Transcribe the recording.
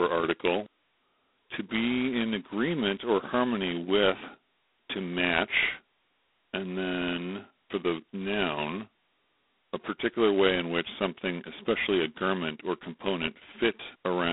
or article to be in agreement or harmony with to match and then for the noun a particular way in which something especially a garment or component fits around